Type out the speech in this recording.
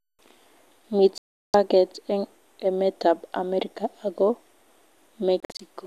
Miten mpaket eng emetab America ago mexico